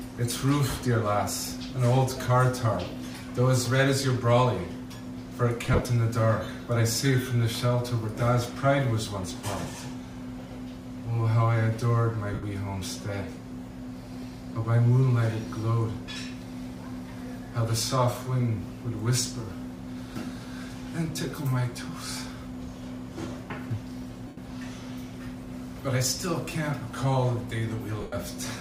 Its roof, dear lass, an old car tarp, though as red as your brawly, for it kept in the dark, but I saved from the shelter where Da's pride was once proud homestead, how by moonlight it glowed, how the soft wind would whisper and tickle my toes. But I still can't recall the day that we left.